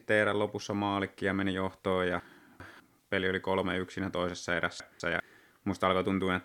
sitten erän lopussa maalikki ja meni johtoon ja peli oli kolme yksinä toisessa erässä ja musta alkoi tuntua, että